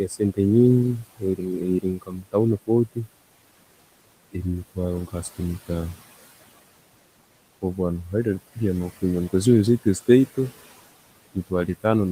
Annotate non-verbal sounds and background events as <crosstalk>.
Eyesente nyingi eli <hesitation> nko mutawuni fort eri mitwaro nka assatu ne'taano, <unintelligible> ziri ezaitu ezitaito, emitwaro ettano